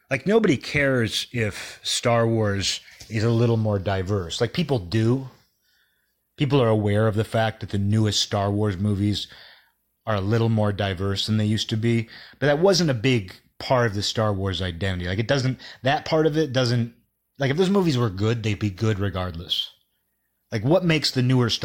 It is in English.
Like nobody cares if Star Wars is a little more diverse. Like people do. People are aware of the fact that the newest Star Wars movies are a little more diverse than they used to be, but that wasn't a big part of the Star Wars identity. Like it doesn't that part of it doesn't like if those movies were good, they'd be good regardless. Like what makes the newer